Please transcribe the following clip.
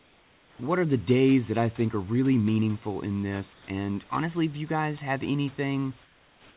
what are the days that I think are really meaningful in this? And honestly, if you guys have anything